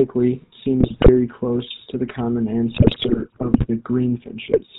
it seems very close to the common ancestor of the greenfinches.